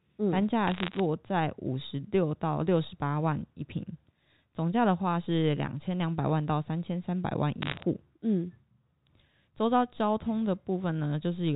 单价是落在五十六到六十八万一平，总价的话是两千两百万到三千三百万一户。嗯。周遭交通的部分呢，就是